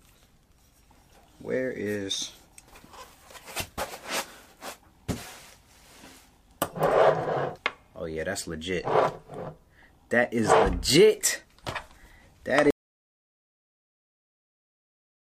Where is... Oh yeah, that's legit. That is legit. That